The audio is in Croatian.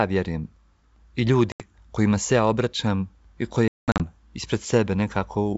vjerujem. I ljudi kojima se ja obraćam i koje imam ispred sebe nekako u